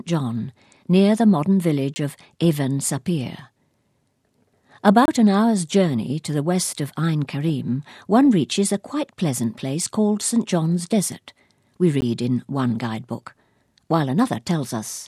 John, near the modern village of Even Sapir. About an hour's journey to the west of Ain Karim, one reaches a quite pleasant place called St. John's Desert, we read in one guidebook while another tells us.